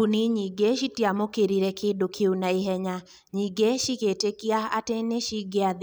nyinge citiamũkirire kindũ kiu naihenya, nyinge cikiitikia ati nikingithinirie